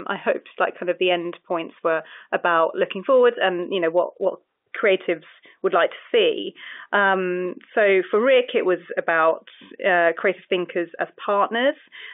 I hoped like kind of the end points were about looking forward and, you know, what, what creatives would like to see. Um, so for Rick, it was about uh, creative thinkers as partners